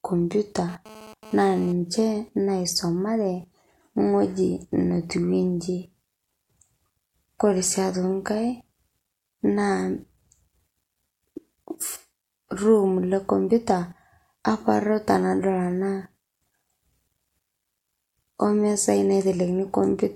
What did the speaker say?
kompyuta naa ninchee naisomare ng'ojii naituwejii. Kore sii aitokii nkaai naa room le kompyuta aparuu tanadol ana omesai naitelekini kompyuta